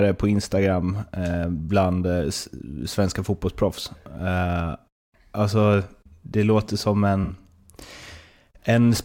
på Instagram eh, bland eh, svenska fotbollsproffs. Eh, alltså, det låter som en, en